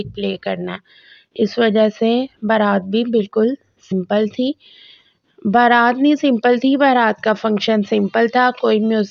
play करना है इस वजह से बारात भी बिल्कुल सिंपल थी बारात नहीं सिंपल थी बारात का फंक्शन सिंपल था कोई म्यूज़िक